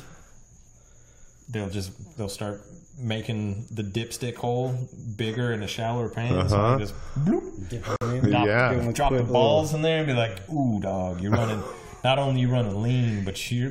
they'll just they'll start making the dipstick hole bigger in a shallower pan. Uh-huh. So just bloop, dip in, yeah. drop the balls in there and be like, "Ooh, dog, you're running." not only you run a lean, but you're